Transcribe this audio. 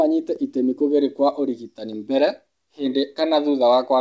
manyite itemi kũgerio kwa ũrigitani mbere, hĩndĩ kana thutha wa